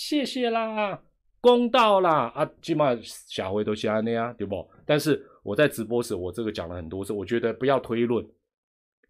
谢谢啦。公道啦啊，起码小回都写安内啊，对不？但是我在直播时，我这个讲了很多次，我觉得不要推论，